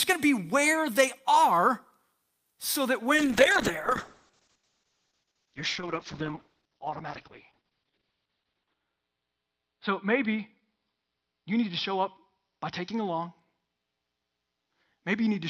just going to be where they are so that when they're there, you're showed up for them automatically. So maybe you need to show up by taking along. Maybe you need to